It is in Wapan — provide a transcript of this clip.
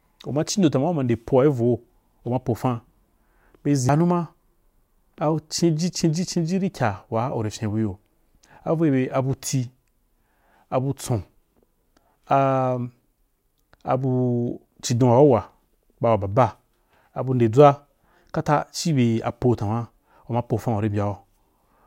uma chindo tama uma ude poa ivo uma poran izanuma a chinji chinji chinji rikya waa uri kyembu iyo avaoibe abuti abuso a-abu-chisdo’a wawa ba wababa, abu nde dzwa kata chi bei apo tama uma pofan uri mbuyau